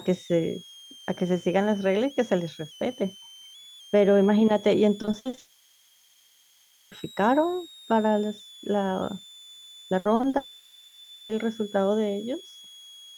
que se, a que se sigan las reglas y que se les respete. Pero imagínate, y entonces calificaron para las- la, la ronda, el resultado de ellos?